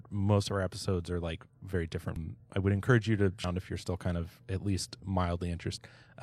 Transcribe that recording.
most of our episodes are like very different um, I would encourage you to around if you're still kind of at least mildly interested.